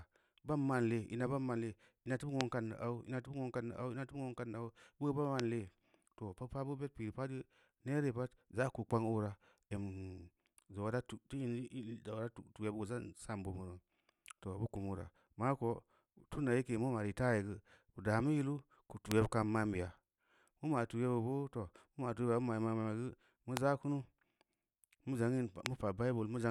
bam ma’n lee ma bam ma’a lee ma teu bu nulong kadn de au, ina teu bu muong kada de au, ina teu bu muong kadn de au, boo baa mop n lee, too, bu paa bu bed pireui pad geu neere pad za’ ko kpang oora emmi zongna ra tu da in lii zangna da tu yebo za’n sam bobm moo, geu bu kum uleura maako tunda yake mu ma retire geu bu daa mu yilu geu tu yeb kam ma’n beya, mu ma’ tu yebu bra too, mu ma’ tu’aa ma’ ma’ ma’ ma’ geu, mu za’ kunu, mu zangin mu pa’ bable mu